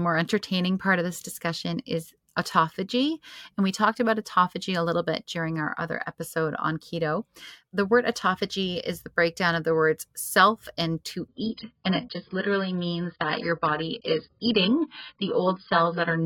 more entertaining part of this discussion is autophagy. And we talked about autophagy a little bit during our other episode on keto. The word autophagy is the breakdown of the words self and to eat. And it just literally means that your body is eating the old cells that are